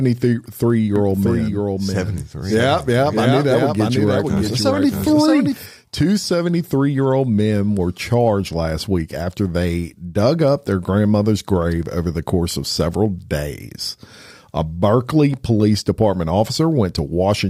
73 year old men. 73. Yep, yep. I knew that would get you right from 73. Two 73 year old men were charged last week after they dug up their grandmother's grave over the course of several days. A Berkeley Police Department officer went to Washington